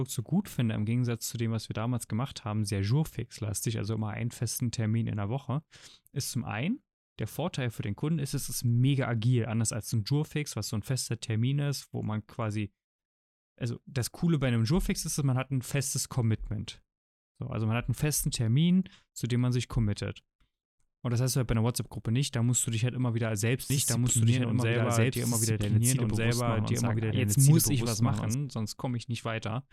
so gut finde, im Gegensatz zu dem, was wir damals gemacht haben, sehr jurfix-lastig, also immer einen festen Termin in der Woche, ist zum einen, der Vorteil für den Kunden ist, es ist mega agil, anders als ein Jurfix, was so ein fester Termin ist, wo man quasi, also das Coole bei einem Jurfix ist, dass man hat ein festes Commitment. So, also man hat einen festen Termin, zu dem man sich committet. Und das hast du halt bei einer WhatsApp-Gruppe nicht. Da musst du dich halt immer wieder selbst disziplinieren und selber dir immer wieder deine Ziele bewusst machen und sagen, ah, jetzt muss ich was machen, sonst komme ich nicht weiter.